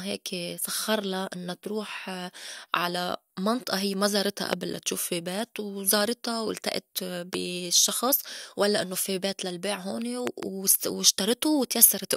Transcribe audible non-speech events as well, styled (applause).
هيكي سخّرلا إنّا تروح (hesitation) على منطقة هيّ ما زارتا أبل لا تشوف في بيت وزارتا والتقت بي شخص وألّا إنّو في بيت للبيع هوني و- وأس- واشترته وتيسّرت